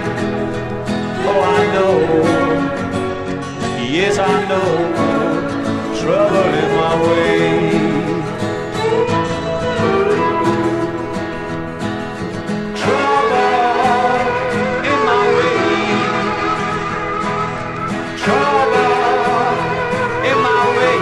Oh, I know, yes, I know, trouble is my way.